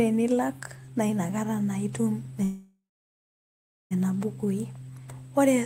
tenenilak naa inakata naa itum nena bukui ore